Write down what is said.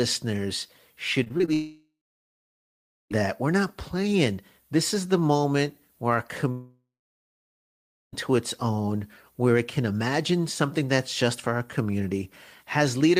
listeners should really that we're not playing. This is the moment where our community into its own, where it can imagine something that's just for our community, has leaders